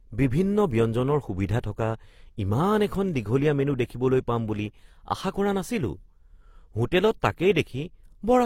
বিভিন্ন ব্যঞ্জনৰ সুবিধা থকা ইমান এখন দীঘলীয়া মেনু দেখিবলৈ পাম বুলি আশা কৰা নাছিলো। হোটেলত তাকেই দেখি বৰ